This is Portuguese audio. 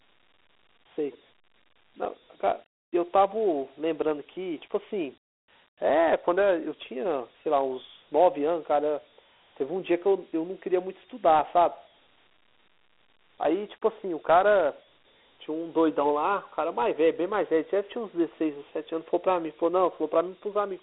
Sei. Não, cara, eu tava lembrando que, tipo assim, é, quando eu eu tinha, sei lá, uns nove anos, cara, teve um dia que eu, eu não queria muito estudar, sabe? Aí, tipo assim, o cara tinha um doidão lá, o cara mais velho, bem mais velho, deve tinha uns 16 17 anos, falou pra mim, falou, não, falou pra mim, e pros amigos